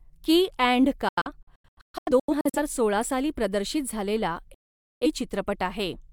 की अँड का हा दोन हजार सोळा साली प्रदर्शित झालेला चित्रपट आहे.